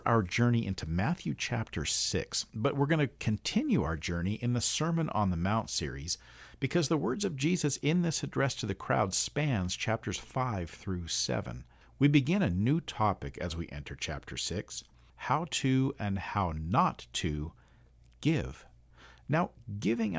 our journey into Matthew chapter 6, but we're going to continue our journey in the Sermon on the Mount series because the words of Jesus in this address to the crowd spans chapters 5 through 7. We begin a new topic as we enter chapter 6 how to and how not to give. Now, giving